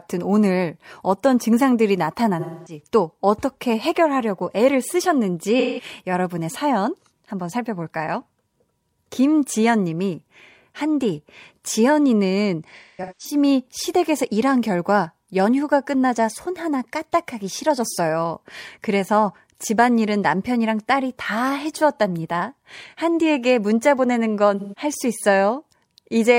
같은 오늘 어떤 증상들이 나타났는지 또 어떻게 해결하려고 애를 쓰셨는지 여러분의 사연 한번 살펴볼까요? 김지연 님이 한디, 지연이는 열심히 시댁에서 일한 결과 연휴가 끝나자 손 하나 까딱하기 싫어졌어요. 그래서 집안일은 남편이랑 딸이 다 해주었답니다. 한디에게 문자 보내는 건 할 수 있어요? 이제